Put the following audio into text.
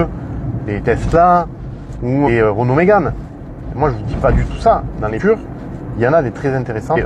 des Tesla ou, des Renault Mégane. Moi, je ne vous dis pas du tout ça. Dans les voitures, il y en a des très intéressantes.